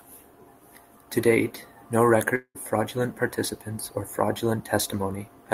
To date, no records of fraudulent participants or fraudulent testimony